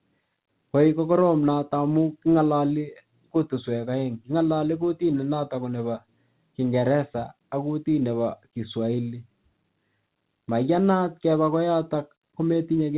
koek kogoroom noton amuun kingololi kutusweek oeng, kingololi kutiit ne noton konebo kingeresa ak kutiit nebo kiswahili, mayanaat keba koyoton kometinye